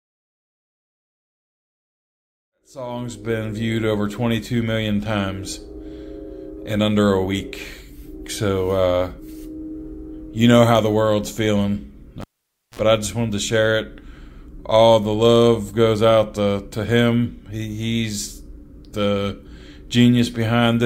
on his YouTube channel. That song's been viewed over 22 million times in under a week. So, uh, you know how the world's feeling. but I just wanted to share it. All the love goes out to, to him. He, he's the genius behind